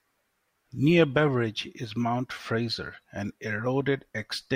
Near Beveridge is Mount Fraser, an eroded extinct